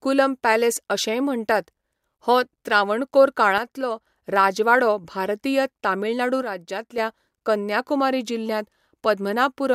Kalkulam palace अशेंय म्हण्टात, हो त्रावणकोर काळांतलो राजवाडो भारतीय तमिळनाडू राज्यांतल्या कन्याकुमारी जिल्ह्यांत पद्मनाभपुरम